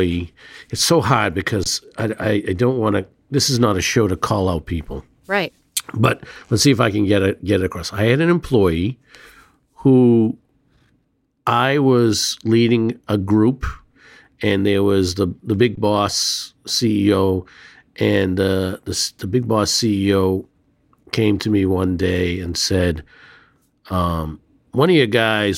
It's so hard because I, I, I don't want to. This is not a show to call out people. Right. But let's see if I can get it get it across. I had an employee who I was leading a group, and there was the the big boss CEO, and uh, the the big boss CEO came to me one day and said, um, "One of your guys